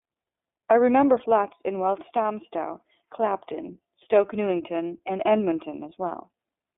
I remember flats in Walthamstow, Clapton, Stoke Newington, and Edmonton, as well.